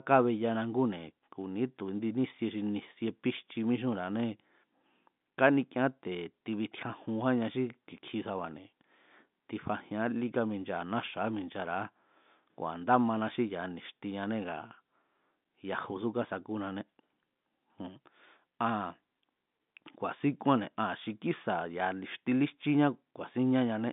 kábeyana ngúne̱ ni̱ítu̱ indi nísie pijchi míxúnra̱anée̱ káník'ieán te̱ tibitjiajunkjúánña xí ki̱kjisaba̱ne̱, tifajian lí kaminchara̱a náxa̱ kaminchara̱á kua̱ nda mana xí ya̱a ni̱xtiñané ngaa ̱ yajusú kasakúnané jon aa̱n ku̱a̱sín kúanne̱ an xi kísa̱ ya̱a ni̱xti líjchíñá ku̱a̱sín ñáñane